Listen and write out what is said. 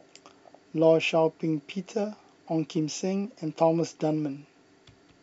Law Shau Ping Peter Ong Kim Seng and Thomas Dunman